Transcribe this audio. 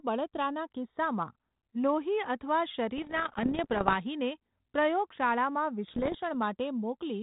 બળતરાના કિસ્સામાં, લોહી અથવા શરીરના અન્ય પ્રવાહીને પ્રયોગશાળામાં વિશ્લેષણ માટે મોકલી